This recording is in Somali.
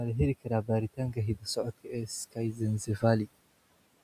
la heli karaa baaritaanka hidda-socodka ee schizencephaly?